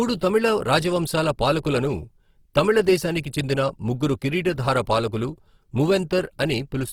మూడు తమిళ రాజవంశాల పాలకులను తమిళ దేశానికి చెందిన ముగ్గురు కిరీటధార పాలకులు ము వెంతర్ అని